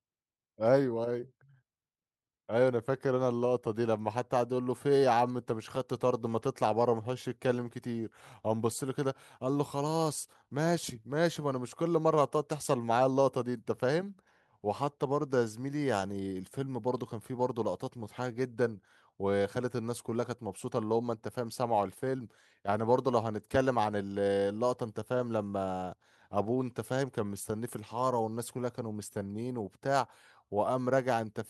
ايوه اي ايوه انا فاكر انا اللقطه دي لما حتى قعد يقول له في ايه يا عم انت مش خدت طرد ما تطلع بره ما تخش تتكلم كتير قام بص له كده قال له خلاص ماشي ماشي ما انا مش كل مره هتقعد تحصل معايا اللقطه دي انت فاهم وحتى برضه يا زميلي يعني الفيلم برضه كان فيه برضه لقطات مضحكه جدا وخلت الناس كلها كانت مبسوطه اللي هم انت فاهم سمعوا الفيلم يعني برضه لو هنتكلم عن ال- اللقطه انت فاهم لما ابوه انت فاهم كان مستنيه في الحاره والناس كلها كانوا مستنيين وبتاع وقام راجع انت